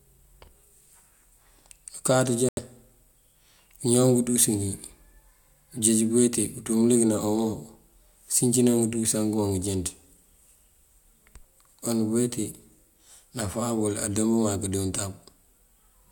Bakáaţ já buñaw undúus ngí bunjeej búuweeti bunţú mëlik dí uwomo kasincëna ngëndúus angëjënţ. Kon búuweeti náfá bël adëmb mak dí untab.